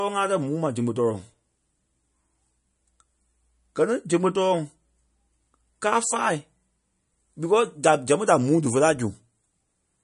tɔlɔŋ ŋa tɛ̀ mûu ma zegbe-tɔrɔŋ. Gɛ ni zegbe-tɔrɔŋ kâa faâi because da zɛŋ kpîŋ da mûu dífe la zu.